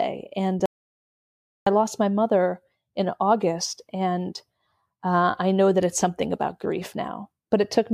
say and i lost my mother in august and uh, i know that it's something about grief now but it took